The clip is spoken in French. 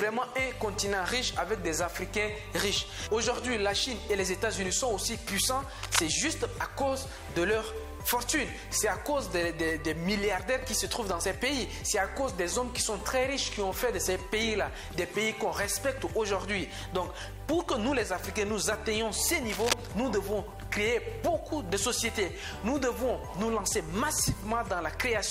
vraiment un continent riche avec des Africains riches. Aujourd'hui, la Chine et les États-Unis sont aussi puissants. C'est juste à cause de leur fortune. C'est à cause des, milliardaires qui se trouvent dans ces pays. C'est à cause des hommes qui sont très riches qui ont fait de ces pays-là des pays qu'on respecte aujourd'hui. Donc, pour que nous, les Africains, nous atteignions ces niveaux, nous devons créer beaucoup de sociétés. Nous devons nous lancer massivement dans la création